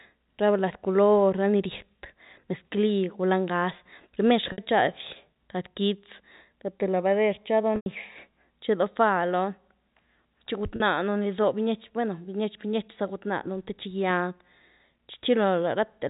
ra lady color, ra ni riet, mezclill, gulá ngaz, primer xga txady lady quitz, loo th lavader txa doo niz, txe dpó fá lony, txi gút nanu ni doo, bynietx, bueno binietx-binietx za gut nanu ni te gýany, txi txiloo la ráte